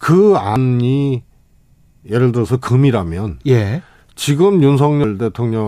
그 안이 예를 들어서 금이라면 예. 지금 윤석열